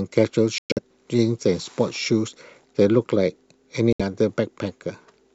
in casual shirts jeans and sports shoes they looked like any other backpacker